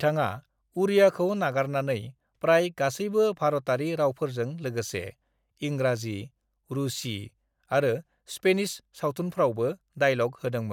"बिथाङा उड़ियाखौ नागारनानै प्राय गासैबो भारतारि रावफोरजों लोगोसे इंराजि, रूसी आरो स्पेनिश सावथुनफ्रावबो डाइल'ग होदोंमोन।"